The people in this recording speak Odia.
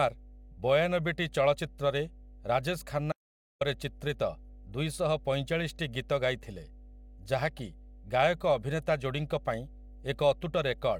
ବୟାନବେଟି ଚଳଚ୍ଚିତ୍ରରେ ରାଜେଶ ଖାନ୍ନାଙ୍କ ଉପରେ ଚିତ୍ରିତ ଦୁଇଶହ ପଇଁଚାଳିଶଟି ଗୀତ ଗାଇଥିଲେ, ଯାହାକି ଗାୟକ ଅଭିନେତା ଯୋଡ଼ିଙ୍କ ପାଇଁ ଏକ ଅତୁଟ ରେକର୍ଡ଼ ।